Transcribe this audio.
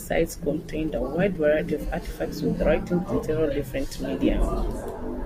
sites contained a wide variety of artifacts with writings in several different media.